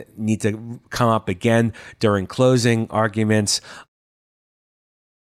need to come up again during closing arguments. But I, I see that's the